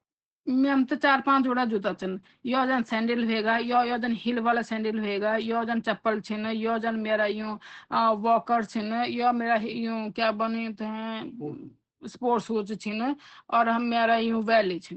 मयेमा तह चार पांच जोड़ी जूता चीन जान यो सेंडल वेगि यो जन हील वाला वेग्या यो चपल यो जन वॉकर्स चीन यो जान क्या बन वो ते जन स्पोर्टस शूज